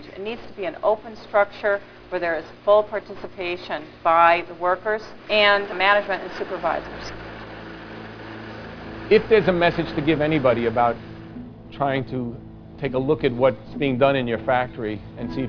It needs to be an open structure where there is full participation by the workers and the management and supervisors. If there's a message to give anybody about trying to take a look at what's being done in your factory and see if